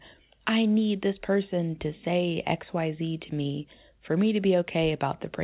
I need this person to say XYZ to me for me to be okay about the